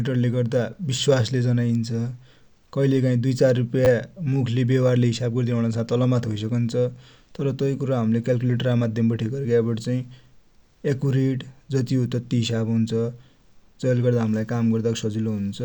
ले गर्दा बिस्वास ले जनाइन्छ। कहिले काहि दुइ चार रुप्या मुख ले हिसाब गर्दे हो भनेपछा तलमथि भैसकन्छ। तर तोइ कुरा हमिले क्याल्कुलेटर का माध्यमले गर्ज्ञ्ाबटि एकुरेट जति हो तति हिसाब हुन्छ । जै ले गर्दा हमिलाइ काम गर्दा कि सजिलो हुन्छ,